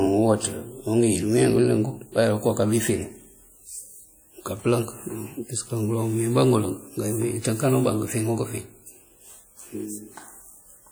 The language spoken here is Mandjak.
uwëţ, uŋil mëëwingël këlënkee okáa bí fiŋ. Mëëmpëlënk parësëk ngëloŋ, mëëwinëba ngël, ngáanţën kanubá ngëfiŋ këëfiŋ.